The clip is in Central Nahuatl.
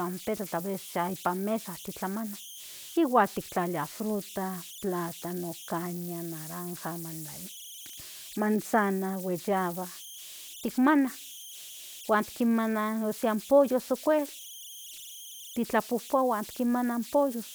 pezatl aveces an tlalilia nipan mesa titlamana igual tiktlalia fruta caña naranja plátano mandarina manzana guayaba tikmana kuak kimana in polla okuel titlapojpua huan kimana in pollos